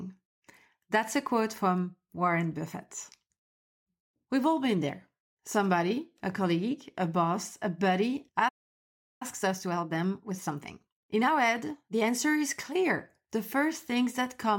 That's a quote from Warren Buffett. We've all been there. Somebody, a colleague, a boss, a buddy asks us to help them with something. In our head, the answer is clear. The first thing that comes